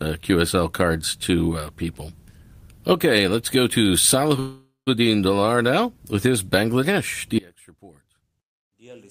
uh, QSL cards to uh, people. Okay, let's go to Salahuddin Dollar now with his Bangladesh DX